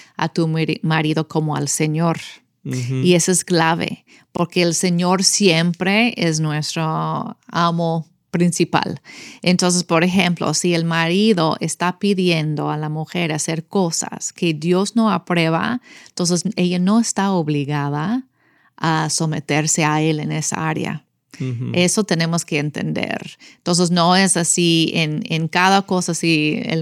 a tu marido como al Señor. Y eso es clave, porque el Señor siempre es nuestro amo, principal. Entonces, por ejemplo, si el marido está pidiendo a la mujer hacer cosas que Dios no aprueba, entonces ella no está obligada a someterse a él en esa área. Eso tenemos que entender. Entonces, no es así en, en cada cosa si el